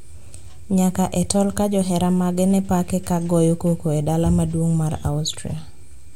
Nyaka e tol ka johera mage ne pake ka goyo koko e dala maduong` mar Austria